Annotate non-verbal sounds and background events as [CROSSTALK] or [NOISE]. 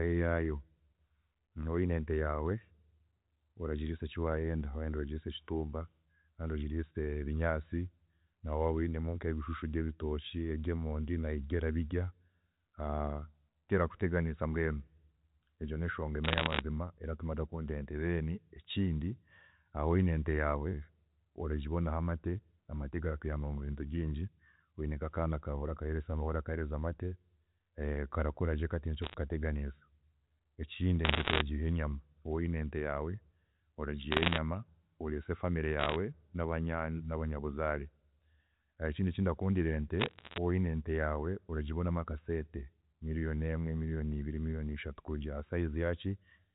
eyaayo, waaba oyine ente yaawe oragiriisa ekiwanyenda, wayenda oragiriisa ekitumba, wayenda oragiriisa ebinyansi, na waaba oyinemu nkebishushu byebitookye nebyemondi nabyo erabirya [HESITATION] terakuteganisa mbwenu, egyo neshonga emwe yamazima eratuma ndakunda ente, then ekindi waaba oyine ente yaawe, oragiihamu amate, amate garatuyamba mubintu bingi, waaba oyine akaana kaawe, orakaheereza amate [HESITATION] kataine ekirakateganiisa, ekindi, ente turagiihamu enyama, waaba oyine ente yaawe oragiiyaho enyama, oriise family yaawe hamwe naba nabanyabuzaare, kandi ekindi ekindakundira ente, waaba oyine ente yaawe, oragibonamu akasente, million emwe, million ibiri, million ishatu kurugiirira ha size yaaki,